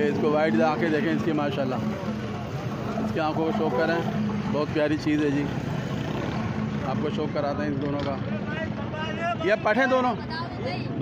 ये इसको वाइट आँखें देखें इसकी माशाला इसकी आँखों को शौक करें बहुत प्यारी चीज़ है जी आपको शौक कराते हैं इन दोनों का ये पठें दोनों